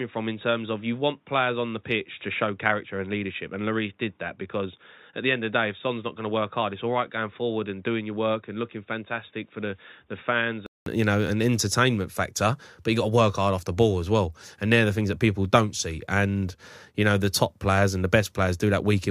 from in terms of you want players on the pitch to show character and leadership, and Lloris did that because at the end of the day, if Son's not going to work hard, it's all right going forward and doing your work and looking fantastic for the, the fans and you know an entertainment factor, but you got to work hard off the ball as well, and they're the things that people don't see, and you know the top players and the best players do that week